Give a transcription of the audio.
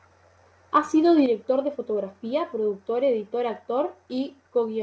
Ha sido director de fotografía, productor, editor, actor y coguionista.